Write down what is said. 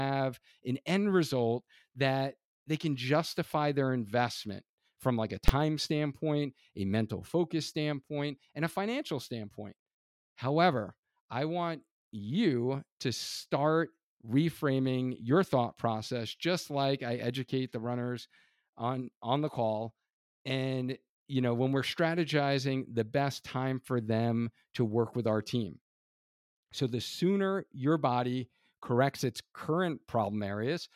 have an end result that they can justify their investment from like a time standpoint, a mental focus standpoint, and a financial standpoint. However, I want you to start reframing your thought process, just like I educate the runners on on the call. And you know, when we're strategizing the best time for them to work with our team. So the sooner your body corrects its current problem areas,